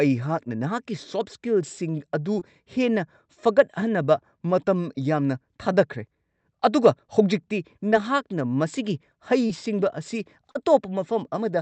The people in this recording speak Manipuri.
ꯑꯩꯍꯥꯛꯅ ꯅꯍꯥꯛꯀꯤ ꯁꯣꯐꯠ ꯁ꯭ꯀꯤꯜꯁꯤꯡ ꯑꯗꯨ ꯍꯦꯟꯅ ꯐꯒꯠꯍꯟꯅꯕ ꯃꯇꯝ ꯌꯥꯝꯅ ꯊꯥꯗꯈ꯭ꯔꯦ, ꯑꯗꯨꯒ ꯍꯧꯖꯤꯛꯇꯤ ꯅꯍꯥꯛꯅ ꯃꯁꯤꯒꯤ ꯍꯩꯁꯤꯡꯕ ꯑꯁꯤ ꯑꯇꯣꯞꯄ ꯃꯐꯝ ꯑꯃꯗ